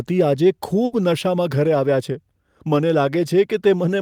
પતિ આજે ખૂબ નશામાં ઘરે આવ્યા છે. મને લાગે છે કે તે મને